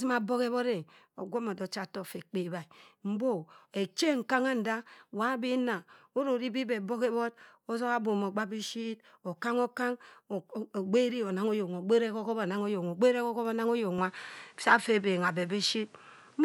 abokheloot ẹ ọgwomi ode ochatok ffe ekpebhae. Mbo, echem kangha nda, wa abi nna orori bi bẹh bọhewot, osogha ibọm ogba bishit okang-okang. Ogberi ehọhowa onang oyok nwa sa ffe obengha bse bishit. Mo